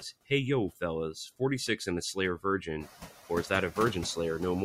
Hey, yo, fellas, 46 and a Slayer virgin, or is that a virgin Slayer? No